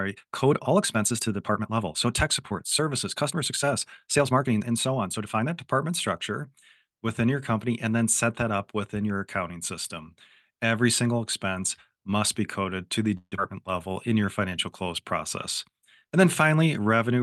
code all expenses to the department level. So tech support, services, customer success, sales marketing, and so on. So define that department structure within your company and then set that up within your accounting system every single expense must be coded to the department level in your financial close process. And then finally, revenue